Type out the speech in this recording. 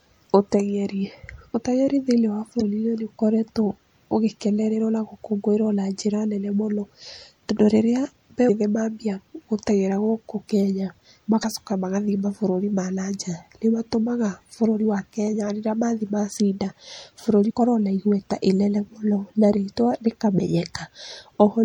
Ũteng’eri, ũteng’eri thĩinĩ wa bũrũrinĩ ũkoretwe ũgĩkenererwa na gũkũngũĩrwa na njĩra nene mũno tondu rĩrĩa mbeũ njĩthĩ mabia gũteng’era gũkũ Kenya magacoka magathiĩ mabũrũri ma na nja nĩmatũmaga bũrũri wa Kenya rĩrĩa mathiĩ macinda bũrũri ũgakorwo na igweta inene mũnona rĩtwa rĩkamenyeka oho